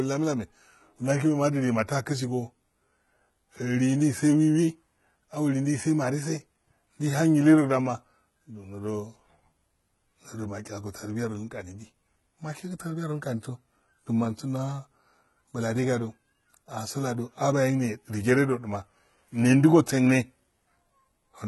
li lame lame lonshimu madilido mata ksi go liyen ndise wi-wi au liyen ndise marist ndihan yilero nganidi masheg tabiyaro igaso ndo mansun do nansir now a buladegado asilado abayengne rojire du ma nendo go nsingne